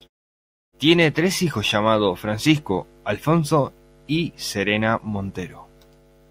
Tiene tres hijos llamados Francisco, Alfonso y Serena Montero.